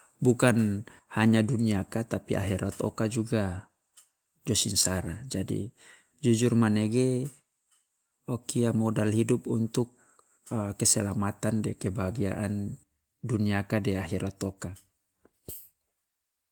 bukan hanya duniaka tapi akhirat oka juga jo sengsara, jadi jujur manege o kia modal hidup untuk wa keselamatan de kebahagiaan duniaka de akhirat oka.